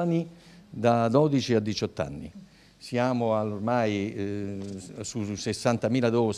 da 12 a 18 anni. Siamo ormai eh, su 60.000 dosi